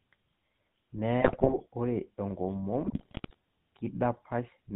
neeku ore enkomom kidapash